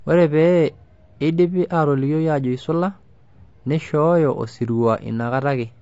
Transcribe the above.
Ore pee eidipi aitalokio ajo eisula, neishooyo osirua inakata ake.